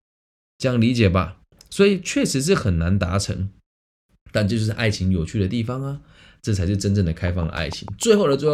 这样理解吧？所以，确实是很难达成，但这就是爱情有趣的地方啊！这才是真正的开放的爱情。最后呢，最后，